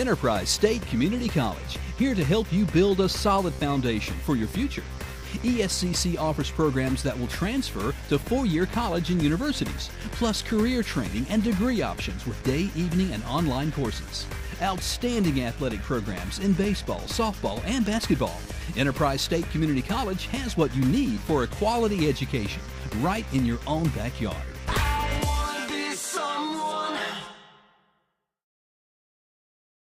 Enterprise State Community College, here to help you build a solid foundation for your future. ESCC offers programs that will transfer to four year college and universities, plus career training and degree options with day, evening, and online courses. Outstanding athletic programs in baseball, softball, and basketball. Enterprise State Community College has what you need for a quality education right in your own backyard.